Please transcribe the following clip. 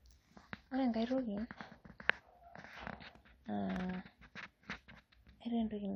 ore enkae toki eetae entoki